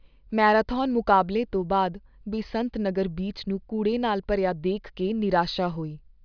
Marathon ਮੁਕਾਬਲੇ ਤੋਂ ਬਾਅਦ ਬੇਸੰਤ ਨਗਰ ਬੀਚ ਨੂੰ ਕੂੜੇ ਨਾਲ ਭਰਿਆ ਦੇਖ ਕੇ ਨਿਰਾਸ਼ਾ ਹੋਈ।